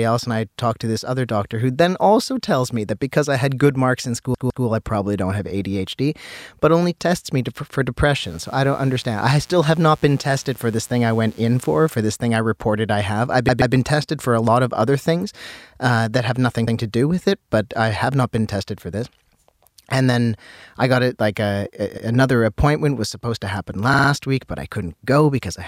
else, and I talk to this other doctor who then also tells me that because I had good marks in school, I probably don't have ADHD, but only tests me to, for, for depression. So I don't understand. I still have not been tested for this thing I went in for, for this thing I reported I have. I've been tested for a lot of other things uh, that have have nothing to do with it, but I have not been tested for this. And then I got it like uh, a, another appointment was supposed to happen last week, but I couldn't go because I